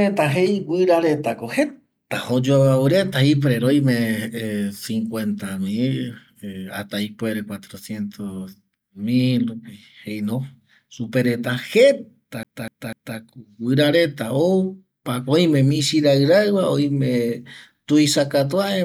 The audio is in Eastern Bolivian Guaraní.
reta jei guƚra retako jeta oyoavƚavƚ rerta ipuere oime cincuenta mil hasta ipuere oime cuatrociento mil rupi jeino supereta jetako guƚra reta ou oime misiraƚraƚva oime tuisa katuaveva